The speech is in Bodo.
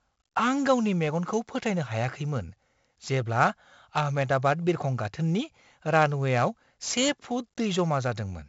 आं गावनि मेगनखौ फोथायनो हायाखैमोन जेब्ला आहमेदाबाद बिरखं गाथोननि रानवेयाव से फुट दै जमा जादोंमोन।